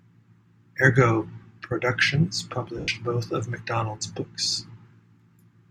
Ergo Productions published both of McDonald's books.